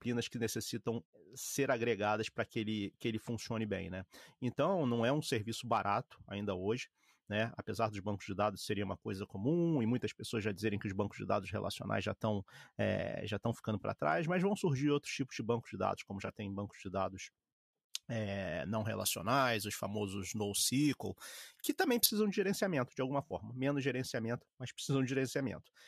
que necessitam eh, ser agregadas para que ele, que ele funcione bem, né? Então, não é um serviço barato ainda hoje, né? Apesar dos bancos de dados seria uma coisa comum e muitas pessoas já dizerem que os bancos de dados relacionais já estão é, eh, já estão ficando para trás, mas vão surgir outros tipos de bancos de dados, como já tem bancos de dados é, não relacionais, os famosos NoSQL, que também precisam de gerenciamento de alguma forma. Menos gerenciamento, mas precisam de gerenciamento.